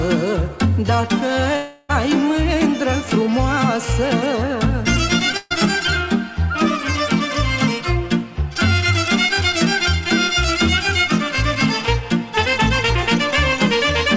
Dacă n-ai mândră frumoasă